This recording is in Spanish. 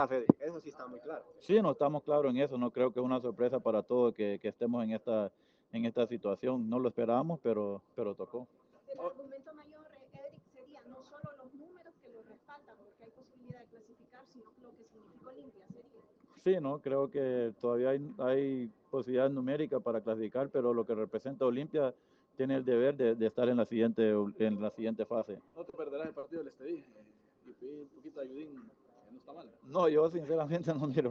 Eso sí está muy claro. Sí, no estamos claros en eso. No creo que es una sorpresa para todos que, estemos en esta, en esta situación. No lo esperábamos, pero, pero tocó. El argumento mayor, eh, Edric, sería no solo los números que lo respaldan, porque hay posibilidad de clasificar, sino lo que significa Olimpia, sería. Sí, no, creo que todavía hay, hay posibilidad numérica para clasificar, pero lo que representa Olimpia tiene el deber de, estar en la siguiente en la siguiente fase. No te perderás el partido del Estadí eh, y un poquito de ayudín, no está mal. No, yo sinceramente no miro